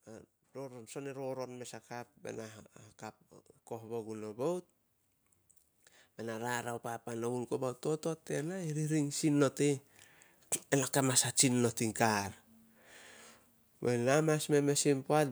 sone roron mes hakap be na koh bo gun o bout, be na rarao papan ogun, koba totot tena hirhiring sin not ih, ena ka mes hatsin not in kar. Bei na manas mes in poat